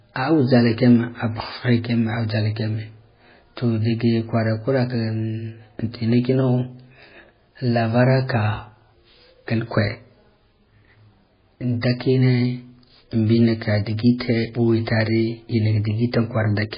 A aɗha kiyame a bafhe kiyame ajhal kiyame todage kwarakura kan atina kino lavaraka kelkwe da kine an mbina ka digite mbu itare inaka digite kwar da